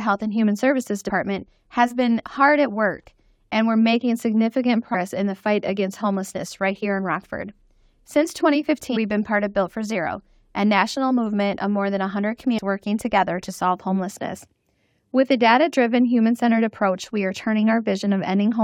Health and Human Services Department has been hard at work, and we're making significant progress in the fight against homelessness right here in Rockford. Since 2015, we've been part of Built for Zero, a national movement of more than 100 communities working together to solve homelessness. With a data driven, human centered approach, we are turning our vision of ending